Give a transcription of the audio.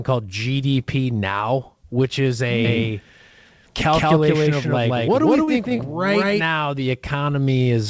called GDP Now, which is a mm. calculation of like what do we think right now the economy is